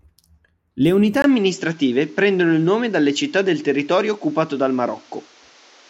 Le Unità amministrative prendono il nome dalle città del territorio occupato dal Marocco.